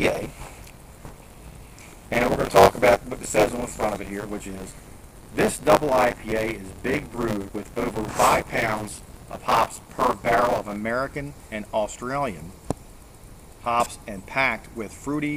And we're going to talk about what this says on the front of it here, which is this double IPA is big brewed with over five pounds of hops per barrel of American and Australian hops and packed with fruity